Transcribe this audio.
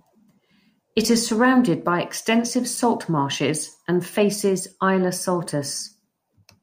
It is surrounded by extensive salt marshes and faces Isla Saltes.